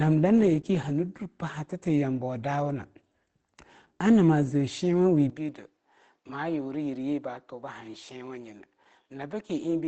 nam laana yake hani durre pahattati yambo a dawuna, anama zeah shenwawe bii deah ma yurea yiryi ba thunbu han shenwanyine nyina beakie eingbe nyina